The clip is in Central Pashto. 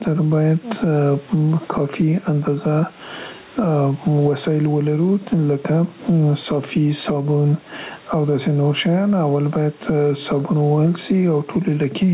باید ام کافي اندازه، ا، وسایل ولر لکه، صافي، صابون او داسې نور شیان. اول باید صابون ووهل شي او ټولې لکې یې